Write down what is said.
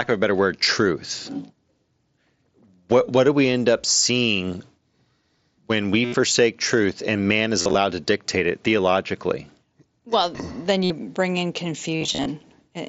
of a better word, truth? What, what do we end up seeing when we forsake truth and man is allowed to dictate it theologically? Well, then you bring in confusion